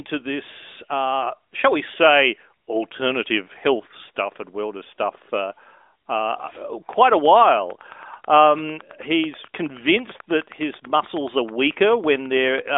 this, uh, shall we say, alternative health stuff and wellness stuff uh, uh, quite a while. Um, he's convinced that his muscles are weaker when they're